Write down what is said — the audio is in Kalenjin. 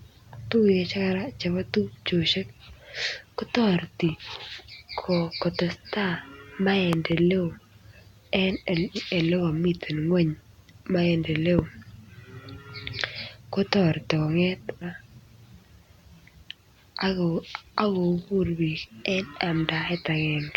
tuyoshek kora chebo tupchoshek kotoreti koteseta maendeleo en elekomiten ngweny maendeleo kotoreti konget ak kobut biik en amdaet agenge